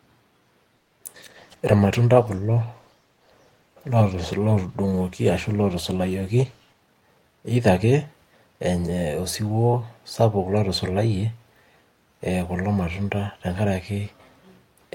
Irmatunda kulo lootusu lootudug'oki ashu lootusulayieki, either ake ee osiwuo sapuk lotusulayie ee kulo matunda tenkaraki